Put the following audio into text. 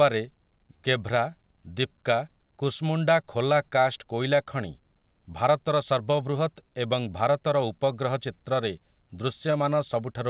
କେଭ୍ରା, ଦିପକା, କୁସମୁଣ୍ଡା ଖୋଲା କାଷ୍ଟ କୋଇଲା ଖଣି ଭାରତର ସର୍ବବୃହତ ଏବଂ ଭାରତର ଉପଗ୍ରହ ଚିତ୍ରରେ ଦୃଶ୍ୟମାନ ସବୁଠାରୁ